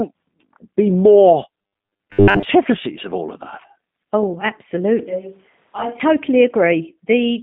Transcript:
be more the antithesis of all of that. Oh, absolutely, I totally agree. The